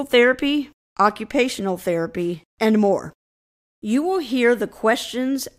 therapy, occupational therapy, and more. You will hear the questions